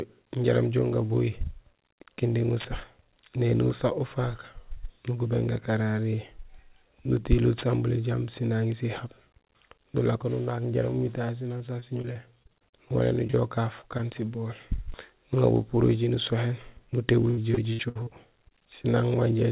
jaraam jon gabohi kinding usa, néni usa ufaak, nugubéén gakarari, nutilool sambuni jambi sinaŋi sihaab. Nulako nunaak jaraam umi tahé sinaaŋ sasu siñulé, nuwaléén nujoow ukaaf ukaan sibool, nuŋa bupuruji nusohéén, nutébul jo jicoho. Sinaaŋ ma inja